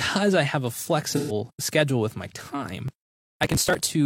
because I have a flexible schedule with my time, I can start to